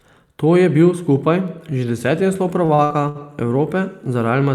To je bil skupaj že deseti naslov prvaka Evrope za Real